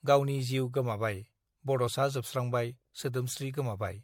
गावनि जीउ गोमाबाय बडसा जोबस्त्रांबाय सोदोमस्त्री गोमाबाय